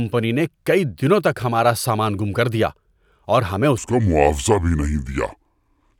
company نے کئی دنوں تک ہمارا سامان گم کر دیا اور ہمیں اس کا معاوضہ بھی نہیں دیا،